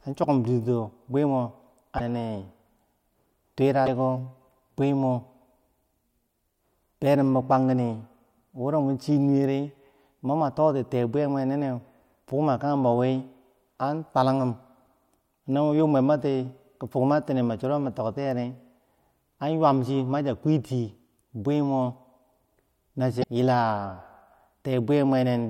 mo, an nini twerak keh ko bwe bo, berum bi kwang nini wo ro mun chinuweh ri mama toh ti tai bumoro nene, fukma kagembo wi an twalagum, no mun yu mumboti ki fukma cho min toktiyeh ri an ywam chhi machiyah kwiti burmo na yilah tai bwiyer mwe nen